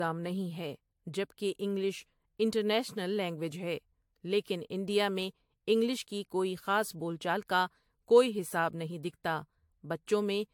نہیں ہے جب کہ انگلش انٹرنیشنل لینگویج ہے لیکن انڈیا میں انگلش کی کوئی خاص بول چال کا کوئی حساب نہیں دکھتا بچوں میں